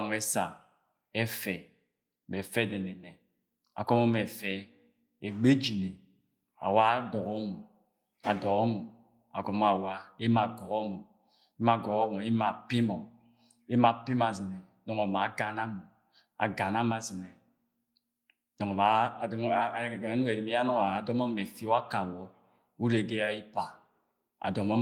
nwẹ ẹssa ẹfẹ mẹ ẹfẹ dẹnẹnẹ akọmọmọ ẹfẹ ẹgbẹ ejine awa emo adọgọ mọ, adọgọ mọ agọmọ awa emo agọgọ mọ, amo agọgọ mọ emo api mọ, emo api mọ azɨne nungo ma agana mọ, agana mọ azɨne adọmọ mọ ẹfi wakawa wu urre ga Ipa adọmọ